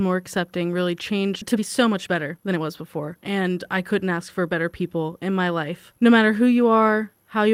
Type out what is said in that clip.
more accepting really changed to be so much better than it was before. And I couldn't ask for better people in my life. No matter who you are, how you